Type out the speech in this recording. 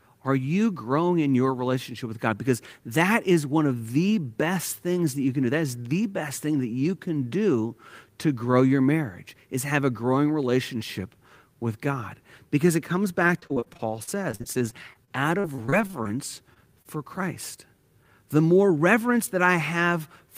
Are you growing in your relationship with God? Because that is one of the best things that you can do. That is the best thing that you can do to grow your marriage is have a growing relationship with God. Because it comes back to what Paul says. It says, out of reverence for Christ. The more reverence that I have